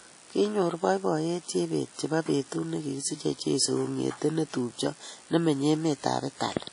Kinyor boiboiyet Chebet chebo betut negisiche cheiso kongete netupcho nemenye emetab Italia